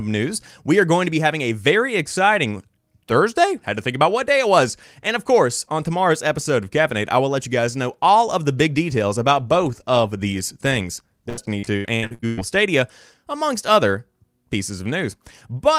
of news, we are going to be having a very exciting Thursday? Had to think about what day it was. And of course, on tomorrow's episode of Caffeinate, I will let you guys know all of the big details about both of these things Destiny 2 and Google Stadia, amongst other pieces of news. But